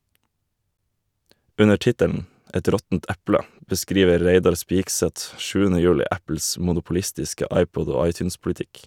Under tittelen "Et råttent eple" beskriver Reidar Spigseth 7. juli Apples monopolistiske iPod- og iTunes-politikk.